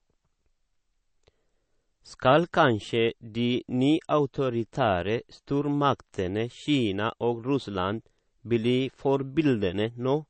Skal kanskje de nyautoritære stormaktene Kina og Russland bli forbildene nå?